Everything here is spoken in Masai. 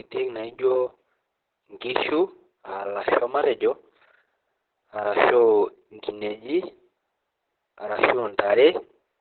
naijo nkishu aa lasho, matejo arashuu inkineji, arashu intare